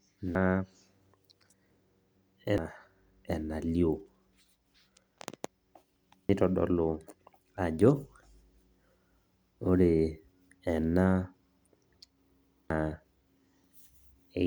naa enaalio . Nitodolu naa ajo ore ena naa